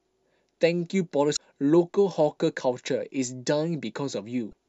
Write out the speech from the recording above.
thank you policymakers local hawker culture is dying because of you